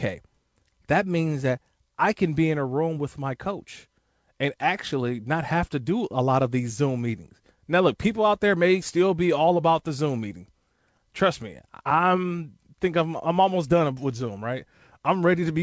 That means that I can be in a room with my coach and actually not have to do a lot of these Zoom meetings. Now, look, people out there may still be all about the Zoom meeting. Trust me, I'm think I'm I'm almost done with Zoom, right? I'm ready to be